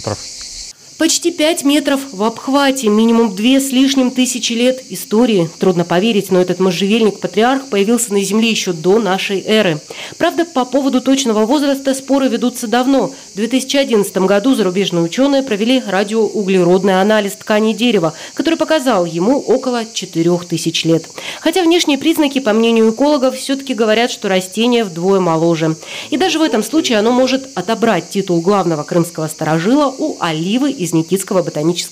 Почти пять метров в обхвате, минимум две с лишним тысячи лет истории. Трудно поверить, но этот можжевельник-патриарх появился на Земле еще до нашей эры. Правда, по поводу точного возраста споры ведутся давно. В 2011 году зарубежные ученые провели радиоуглеродный анализ ткани дерева, который показал ему около 4000 лет. Хотя внешние признаки, по мнению экологов, все-таки говорят, что растение вдвое моложе. И даже в этом случае оно может отобрать титул главного крымского сторожила у оливы из из Никитского ботанического